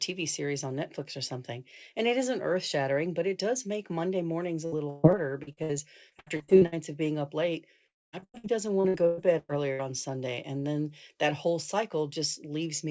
TV series on Netflix or something. And it isn't earth shattering, but it does make Monday mornings a little harder because after two nights of being up late, my body doesn't want to go to bed earlier on Sunday. And then that whole cycle just leaves